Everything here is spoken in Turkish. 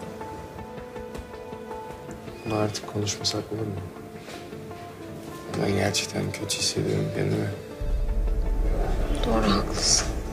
Bunu artık konuşmasak olur mu? Ben gerçekten kötü hissediyorum kendimi. Doğru haklısın.